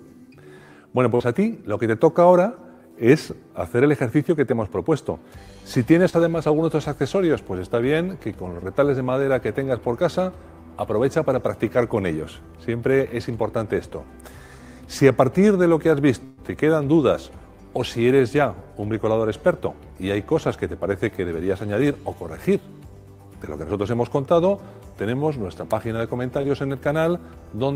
Bueno, pues a ti lo que te toca ahora es hacer el ejercicio que te hemos propuesto. Si tienes además algunos otros accesorios, pues está bien que con los retales de madera que tengas por casa, aprovecha para practicar con ellos. Siempre es importante esto. Si a partir de lo que has visto te quedan dudas o si eres ya un bricolador experto y hay cosas que te parece que deberías añadir o corregir de lo que nosotros hemos contado, tenemos nuestra página de comentarios en el canal